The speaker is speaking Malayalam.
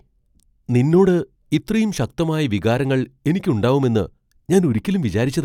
നിന്നോട് ഇത്രയും ശക്തമായ വികാരങ്ങൾ എനിക്ക് ഉണ്ടാവുമെന്ന് ഞാൻ ഒരിക്കലും വിചാരിച്ചതല്ല.